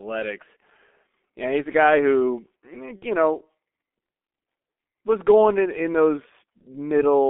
Athletics. Yeah, he's a guy who, you know, was going in, in those middle